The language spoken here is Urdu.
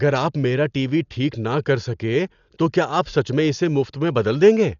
اگر آپ میرا ٹی وی ٹھیک نہ کر سکے تو کیا آپ سچ میں اسے مفت میں بدل دیں گے؟